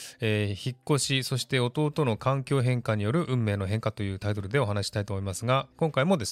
えー、引っ越し、そして弟の環境変化による運命の変化というタイトルでお話したいと思いますが、今回もです